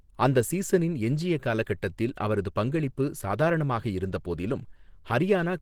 அந்த சீசனின் எஞ்சிய காலகட்டத்தில் அவரது பங்களிப்பு சாதாரணமாக இருந்தபோதிலும், ஹரியானா